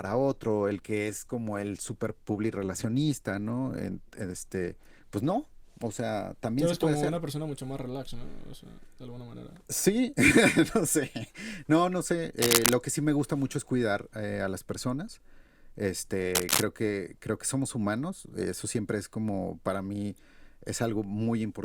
para otro, el que es como el super public relacionista, ¿no? este, pues no, o sea, también Pero se puede como una persona mucho más relax, ¿no? de alguna manera. Sí, no sé. No, no sé. Eh, lo que sí me gusta mucho es cuidar eh, a las personas. Este, creo que, creo que somos humanos. Eso siempre es como, para mí, es algo muy